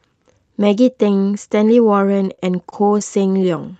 Maggie Teng Stanley Warren and Koh Seng Leong